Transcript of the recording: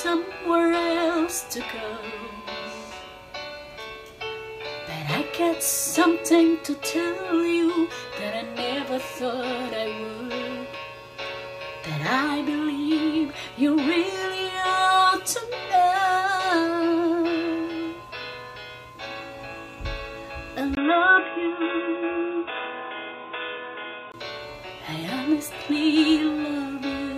somewhere else to go. But I got something to tell you that I never thought I would. That I believe. I honestly love you.